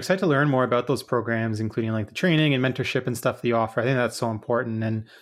excited to learn more about those programs, including like the training and mentorship and stuff that you offer. I think that's so important and